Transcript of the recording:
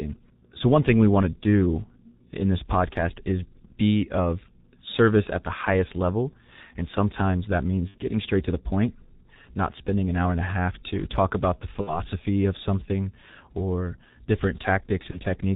So, one thing we want to do in this podcast is be of service at the highest level. And sometimes that means getting straight to the point not spending an hour and a half to talk about the philosophy of something or different tactics and techniques